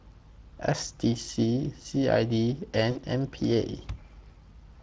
S D C C I D and M P A